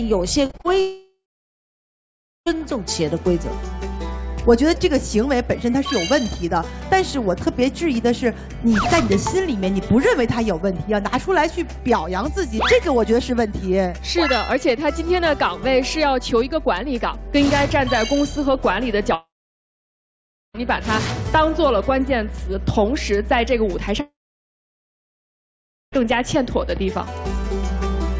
有些规尊重企业的规则。我觉得这个行为本身它是有问题的，但是我特别质疑的是，你在你的心里面你不认为它有问题，要拿出来去表扬自己，这个我觉得是问题。是的，而且他今天的岗位是要求一个管理岗，更应该站在公司和管理的角你把它当做了关键词，同时在这个舞台上更加欠妥的地方。